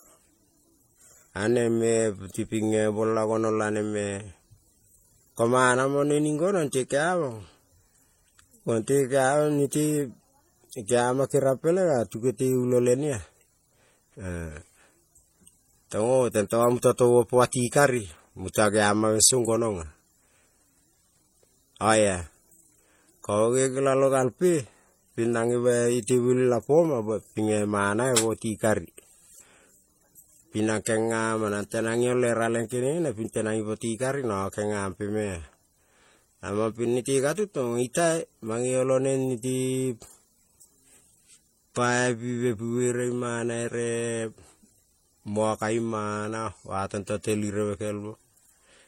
aneng me ti-pinge gonong la neng-me, ko ma ne mo-ne ning gonong te keamong konte keamong nente keama keriong peleng-a tuke te ula le ne-a, tong tento muta tomo pa ti-kara muta geama meng song gonong-a, oia ko goge gelalo gal pe ping nange ite bolela po-ma ba ping manave boti kari in-nana konga-ma nang tenang iong le raleng ping tenang ipo ti kari in-nanga kengampe, me-a lamang ping nete ka tutong itai mange obne ne nete pai pime pi vere i mana ere moa ka-imana va tenta tel ireve kel-mo,